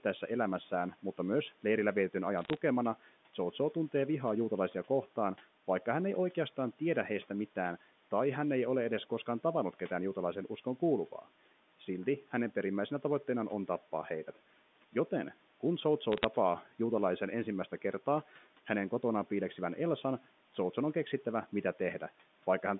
elämässään, mutta myös leirillä vietyn ajan tukemana, Jojo tuntee vihaa juutalaisia kohtaan, vaikka hän ei oikeastaan tiedä heistä mitään, tai hän ei ole edes koskaan tavannut ketään juutalaisen uskon kuuluvaa. Silti hänen perimmäisenä tavoitteenaan on tappaa heidät. Joten kun Joutso tapaa juutalaisen ensimmäistä kertaa hänen kotonaan piileksivän Elsan, Joutson on keksittävä, mitä tehdä. Vaikka hän